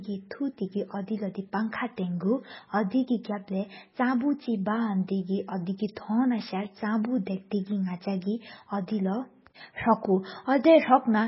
དིབ་ཅུ་ཐམ་ཅ་ལ་ཀ་གི་གོམ་དེ་གི་ཐུག་ཐེ་གི། འདེ་ལོ་དི་ཕང་ཀ་འཐི་ངུ་འདེ་གི་གབ་ལས། ཕྱག་བུ་གཅིག་བཀ་ཧོན་དེ་གི་འདེ་གི་ཚོགས། ན་ས་ཕྱག་བུས་དེགས་གི་ནག་ཆ་གི་འདེ་ལོ་ར་ཀུ།